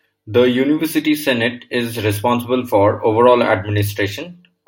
The University Senate is responsible for overall administration,